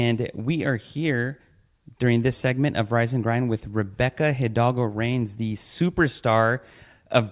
and we are here during this segment of Rise and Grind with Rebecca Hidalgo Reigns, the superstar of